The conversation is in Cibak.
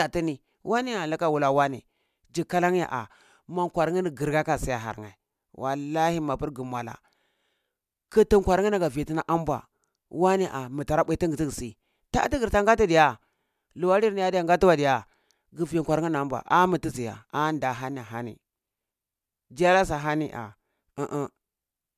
heh tini kazi laka mur walah waneh ndzi kalan yah ah ma nwarnar gar ga ga zi siya a yeri a har neh wallahi mapar ga mwala kati nwarnani ka vi tini ambwa waneh ah mahara mbwai teneh tagatara si ta tagar ta gati diya luwalir ni adiya gata wadiya ga vi nkwa neh ni ambwa ah meh tizi eh ah da eni ahani zi enah su ahani